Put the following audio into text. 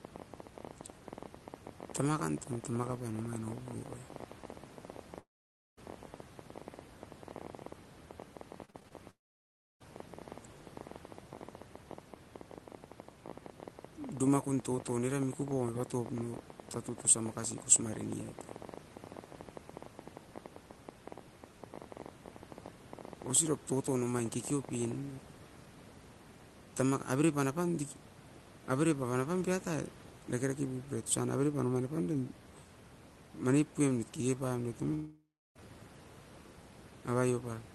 tamakan tan tamakapai oupoai. Domakun toton era mikupoip evatop no tatu osia makasi kosimarenevait osirop totom omain kekeopen ne tamaka averepan apan diki averepan apan biatai dakerake pupirait osian averepan omain apandam manipuemdoit kepamdoita oino avaiopa